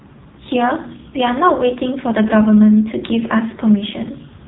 here we are not waiting for the government to give us permission